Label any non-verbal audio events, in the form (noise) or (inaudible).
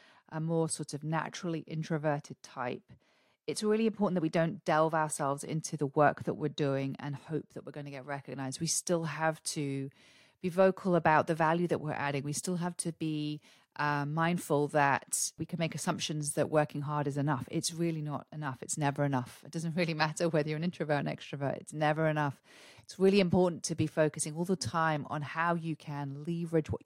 a more sort of naturally introverted type, it's really important that we don't delve ourselves into the work that we're doing and hope that we're going to get recognized. We still have to be vocal about the value that we're adding. We still have to be uh, mindful that we can make assumptions that working hard is enough. It's really not enough. It's never enough. It doesn't (laughs) really matter whether you're an introvert or an extrovert, it's never enough. It's really important to be focusing all the time on how you can leverage what